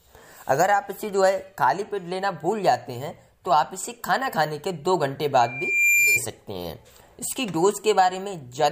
अगर आप इसे जो है खाली पेट लेना भूल जाते हैं तो आप इसे खाना खाने के दो घंटे बाद भी ले सकते हैं इसकी डोज के बारे में ज़्यादा